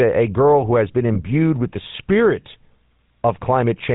a, a, girl who has been imbued with the spirit of climate